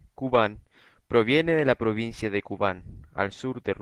Kuban proviene de la Provincia de Kuban, al sur de